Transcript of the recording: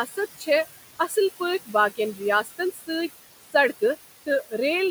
رِیاست چھےٚ اَصٕل پٲٹھۍ باقِیَن رِیاستن سۭتِۍ سڑکہِ تہٕ ریل